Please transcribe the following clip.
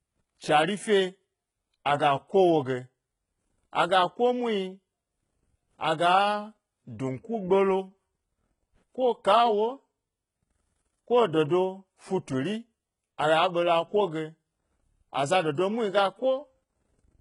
chari fye aga kowo ge, aga ko muhni aga dunku ɓelo ko kawo kododo futuri